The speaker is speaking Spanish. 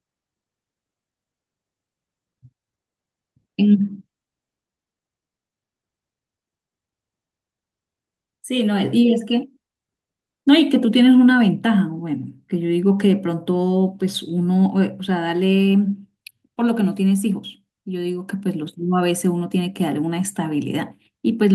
En- sí, no, y es que No, y que tú tienes una ventaja, bueno, que yo digo que de pronto, pues uno, eh, o sea, dale, por lo que no tienes hijos, yo digo que pues los hijos a veces uno tiene que darle una estabilidad y pues